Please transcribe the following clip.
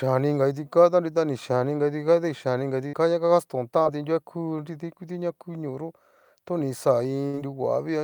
xhian ni inga kitikata, tanrita ni xhian inka itika, ta ni xhían inka itikata, ña nga kastontanti nruguanku nidaikuti la ku ñoo yo'o, to ni xa iin ñoguavii a